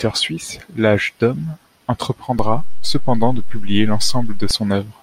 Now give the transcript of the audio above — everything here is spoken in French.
suisse, L'Âge d'Homme, entreprendra cependant de publier l'ensemble de son œuvre.